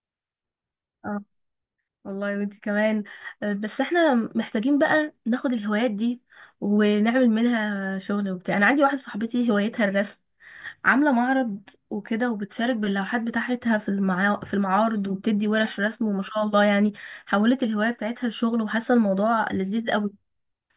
اه والله وانتي كمان آه، بس احنا محتاجين بقى ناخد الهوايات دي ونعمل منها شغل وبتاع انا عندي واحدة صاحبتي هوايتها الرسم عاملة معرض وكده وبتشارك باللوحات بتاعتها في المعا... في المعارض وبتدي ورش رسم وما شاء الله يعني حولت الهواية بتاعتها لشغل وحاسة الموضوع لذيذ قوي